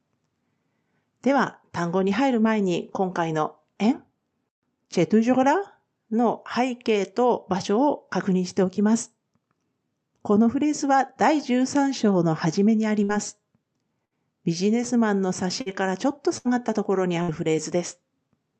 では、単語に入る前に今回の円チェトゥジョグラの背景と場所を確認しておきます。このフレーズは第13章の初めにあります。ビジネスマンの挿絵からちょっと下がったところにあるフレーズです。